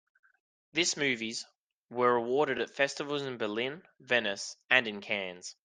This movies were awarded at festivals in Berlin, Venice and in Cannes.